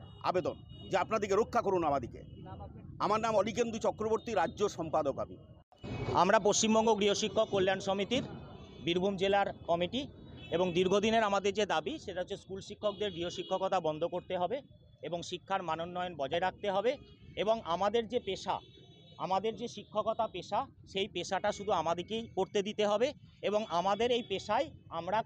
আবেদন যে আপনাদেরকে রক্ষা করুন আমাদিকে আমার নাম অলিকেন্দু চক্রবর্তী রাজ্য সম্পাদক আমি আমরা পশ্চিমবঙ্গ গৃহশিক্ষক কল্যাণ সমিতির বীরভূম জেলার কমিটি এবং দীর্ঘদিনের আমাদের যে দাবি সেটা হচ্ছে স্কুল শিক্ষকদের গৃহশিক্ষকতা বন্ধ করতে হবে এবং শিক্ষার মানোন্নয়ন বজায় রাখতে হবে এবং আমাদের যে পেশা আমাদের যে শিক্ষকতা পেশা সেই পেশাটা শুধু আমাদেরকেই করতে দিতে হবে এবং আমাদের এই পেশায় আমরা